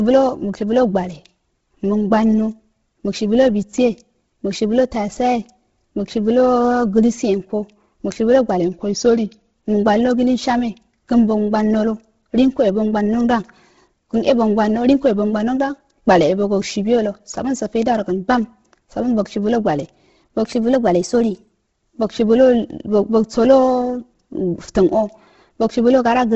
mugshibulo gwale mugbanno mag shibulo bisiye mug shibulo bisiye mug shibulo abaye mug shibulo glalasayenko mugshibulo gwalentu soli muginbaloga len shame kanbon lolo lin ko e bagnmbanondam kane bog imbanlo lin koe bognmbaranon dan gwale e bogoushinbuyo lo saburabo feidaro ganimmimbarn sarbum bogshmulo gwale bogshibul gwale bog shinulo gwale soli bogshibunso bogsalo ztən o bogshibulo gana